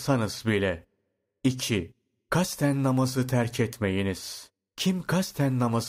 asılsanız bile. 2. Kasten namazı terk etmeyiniz. Kim kasten namazı